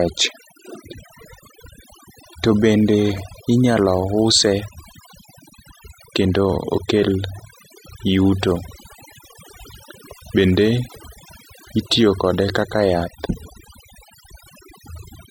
rech. To bende inyalo use kendo okel yuto bende itiyo kode kaka yath